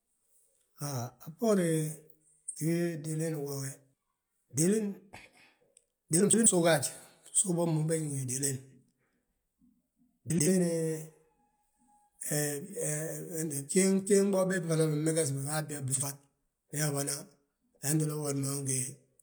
A bboorin gii diliin goo go, diliin bsu gaaj, bsu bommu begi ngi diliin, diliinin bjéŋ, bjéŋ bo, be fana bimmegesi, bigaa byaa flúfat, we fana, wentele uwodi wi ngi